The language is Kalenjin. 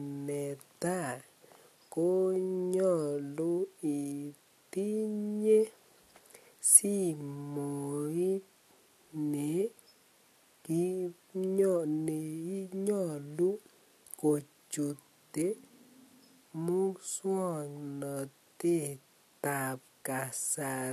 netai konyolu itinye simoit ne nyolu kochute muswongnotet tab kasari